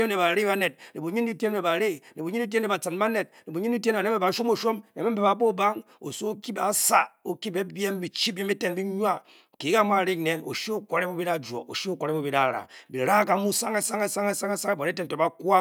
le oshe okele